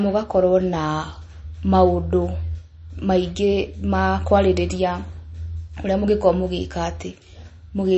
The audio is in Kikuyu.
mũgakorwo na maũndũ maingĩ ma kwarĩrĩria ũria mũngĩkorwo mũngĩkoro mũgĩka atĩ,